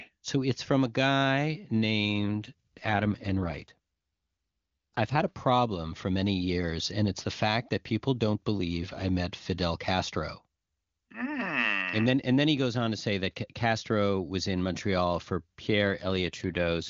So it's from a guy named Adam Enright. I've had a problem for many years, and it's the fact that people don't believe I met Fidel Castro. Hmm. And then, and then he goes on to say that C- Castro was in Montreal for Pierre Elliott Trudeau's